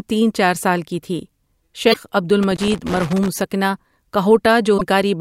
تین چار سال کی تھی شیخ عبد المجید مرحوم سکنہ کہوٹہ جو ننکاری